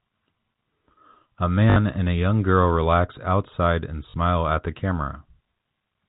A man and a young girl relax outside and smile at the camera.